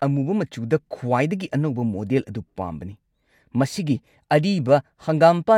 ꯑꯃꯨꯕ ꯃꯆꯨꯗ ꯈ꯭ꯋꯥꯏꯗꯒꯤ ꯑꯅꯧꯕ ꯃꯣꯗꯦꯜ ꯑꯗꯨ ꯄꯥꯝꯕꯅꯤ꯫ ꯃꯁꯤꯒꯤ ꯑꯔꯤꯕ ꯍꯪꯒꯥꯝꯄꯥꯜ